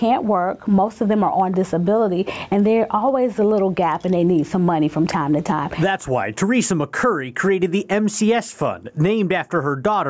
can't work. Most of them are on disability, and they're always a little gap, and they need some money from time to time. That's why Teresa McCurry created the MCS Fund, named after her daughter,